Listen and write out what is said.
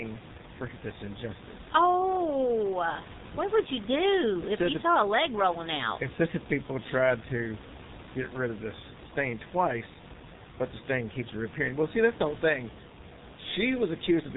for this injustice. Oh, what would you do if you that, saw a leg rolling out? It said that people tried to get rid of this stain twice, but the stain keeps reappearing. Well, see, that's the whole thing. She was accused of